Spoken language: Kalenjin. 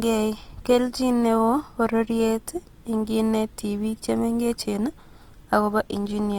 kelchin neoo pororyeet ingineet tipiik chemengechen agopo engineering